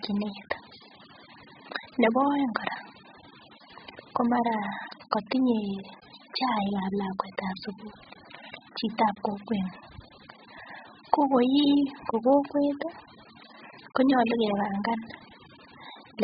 chokinet. Nebo oeng kora komara kotinyee chaikab lakwetab sukul chitab kokwenguu ko ko ii kokwet tii konyolu kepanga